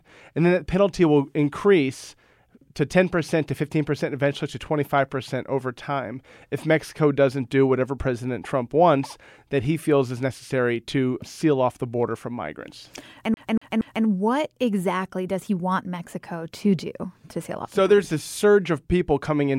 And then that penalty will increase – to 10% to 15% eventually to 25% over time if Mexico doesn't do whatever President Trump wants that he feels is necessary to seal off the border from migrants. And what exactly does he want Mexico to do to seal off? So the there's this surge of people coming